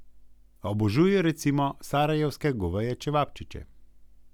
Obožuje recimo sarajevske goveje čevapčiče.